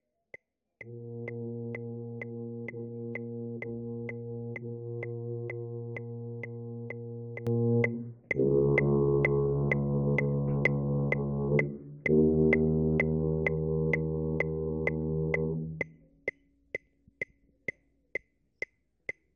Thank you.